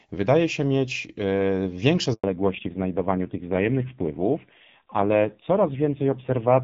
wydaje się mieć e, większe zaległości w znajdowaniu tych wzajemnych wpływów, ale coraz więcej obserwacji